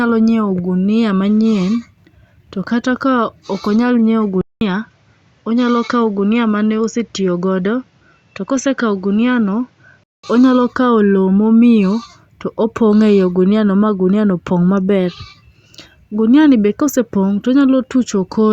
onyalo nyiewo ogunia manyien to kata kaok onyal nyiewo ogunia, onyalo kawo ogunia mane osetiyo godo. To kose kawo oguniano, onyalo kawo lowo mamiyo to opong'o e oguniano ma oguniano pong' maber. Guniani be kosepong' to onyalo tucho kore,